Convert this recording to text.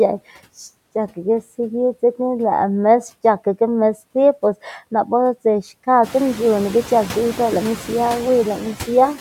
c̲h̲ak seguir dzekna lëꞌ mis c̲h̲akaga mis stib bos nap or udze xkakga na ndzunaga c̲h̲ak chow idoꞌ lëꞌma sia wiy lëꞌma sia,